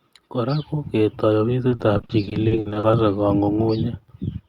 Kora ko ketoi ofisitap chigilik nekosei kangungunyet